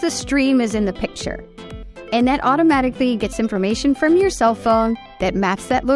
the stream is in the picture. And that automatically gets information from your cell phone that maps that